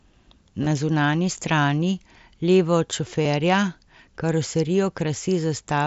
Na zunanji strani, levo od šoferja, karoserijo krasi zastava